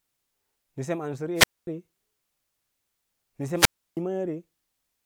nə sem an sər eteyane nə sem yare